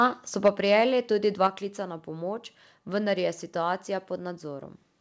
so pa prejeli tudi dva klica na pomoč, vendar je situacija pod nadzorom.